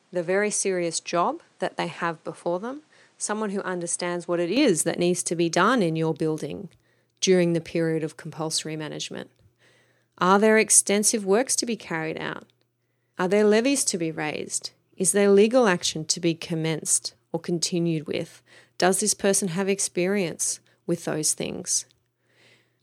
the very serious job that they have before them, someone who understands what it is that needs to be done in your building during the period of compulsory management. Are there extensive works to be carried out? Are there levies to be raised? Is there legal action to be commenced or continued with? Does this person have experience with those things?